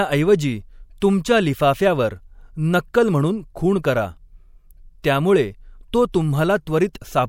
त्याऐवजी, तुमच्या लिफाफ्यावर 'नक्कल' म्हणून खूण करा, त्यामुळे तो तुम्हाला त्वरित